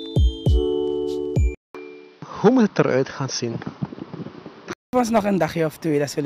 Hoe moet het eruit gaan zien? Geef ons nog een dagje of twee, dat zullen